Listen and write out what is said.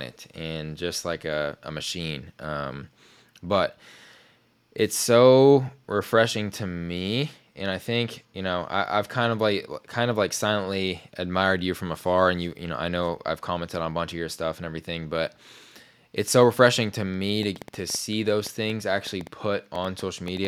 it and just like a, a machine. Um, but it's so refreshing to me. And I think, you know, I, I've kind of like, kind of like silently admired you from afar. And you, you know, I know I've commented on a bunch of your stuff and everything, but it's so refreshing to me to, to see those things actually put on social media